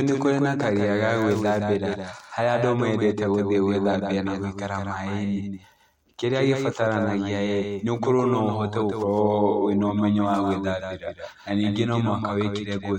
gitu nĩ kũrĩ na karia ga gwĩthambĩra harĩa andu mendete gũthĩ gwĩthambĩra na gũikara maaĩ~inĩ. Kĩrĩa gĩbataranagiaĩ nĩ ukorwo no ũhote gũkorwo wĩna ũmenyo wa gwĩthambĩra na ningĩ no mũhaka wĩkĩre